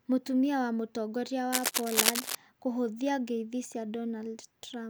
Mũtumia wa Mũtongoria wa Poland kũhũthia ngeithi cĩa Donald Trump.